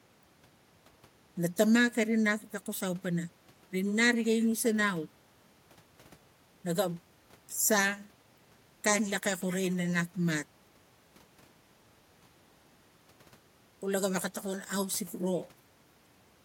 na tomak gari nap no kusai pana rina gire uris au na ga sang nak mat u gewek ga tokon na ausik ro